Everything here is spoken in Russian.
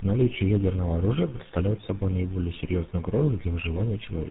Наличие ядерного оружия представляет собой наиболее серьезную угрозу для выживания человечества.